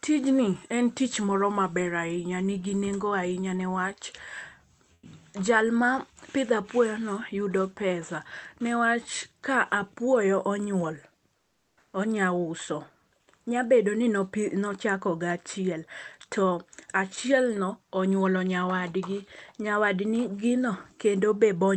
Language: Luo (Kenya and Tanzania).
tijni en tich moro maber ahinya nigi nengo ahinya niwach jal mapidho apuoyo no yudo pesa niwach ka apuoyo onyuol onya uso . Nya bedo ni nochako gi achiel to achiel no onyuolo nyawadgi nyawadj gino kendo be